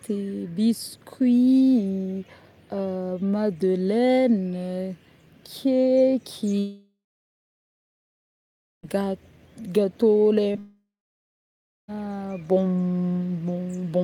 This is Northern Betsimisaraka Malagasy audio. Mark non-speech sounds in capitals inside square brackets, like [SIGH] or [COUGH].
biscuit.yy, [HESITATION] madelaine, keky, ga. gâteau au lait na bon